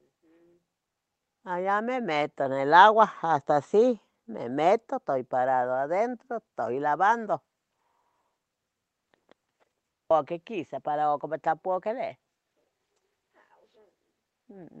Aya me meto en el agua hasta asì, me meto, estoy parado adentro, toy lavando Oc quequisa para oc motlapuquelih.